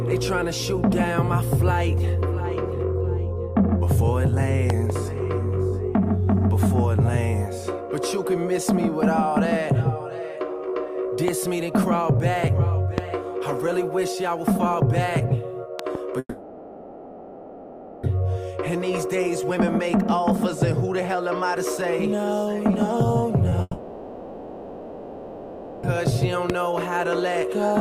They trying to shoot down my flight before it lands. Before it lands. But you can miss me with all that. Diss me, then crawl back. I really wish y'all would fall back. But And these days, women make offers, and who the hell am I to say? No, no, no. cause she don't know how to let